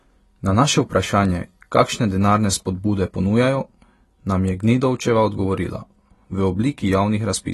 Na naše vprašanje, kakšne denarne spodbude ponujajo, nam je Gnidovčeva odgovorila: "V obliki javnih